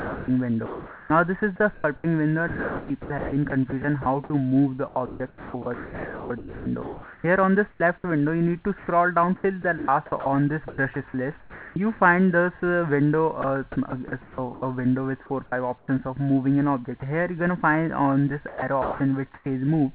sculpting window. Now this is the sculpting window. A lot of people have been confused on how to move the object over here over this window. Here on this left window you need to scroll down till the last on this brushes list. You find this uh, window uh, a, a window with 4 5 options options of moving an object here you're gonna find on this arrow option which says move